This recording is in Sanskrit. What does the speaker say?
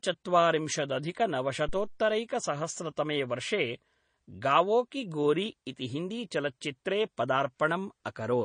पञ्चचत्वारिंशदधिकनवशतोत्तरैकसहस्रतमे वर्षे गावों की गोरी इति हिन्दीचलच्चित्रे पदार्पणम् अकरोत्।